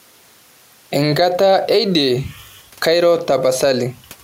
enkata eidie kairo tapasali